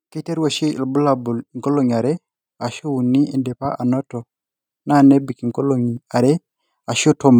kiteru oshi ilbulabul engolong yiare ashu uni indipa anoto na nebik ingolongi are ash tomon